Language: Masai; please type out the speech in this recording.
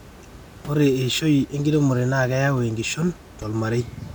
ore eishoi enkiremore naakeyau enkishon tolmarei